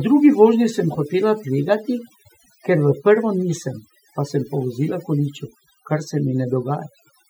drugi vožnji sem hotela tvegati, kar v prvo nisem, pa sem povozila količek, kar se mi ne dogaja.